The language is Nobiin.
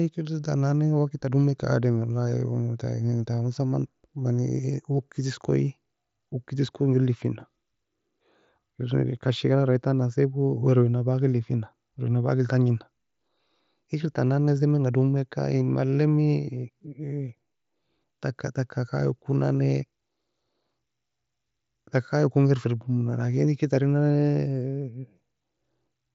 hikir tan nan nae وقت ta domei ka adem واللله erbirmoe ta hosan man man uki toskoe e uki toskoe engir leffina kashi galgra entan nasae koe wer wer na abak leffina wer wer nabak el tangina kikir tar nan nae زمن ga domeka en malay emi tak kayo ko nan nae taka kayo ko engair fa erbermona, lakin hikir ten nan na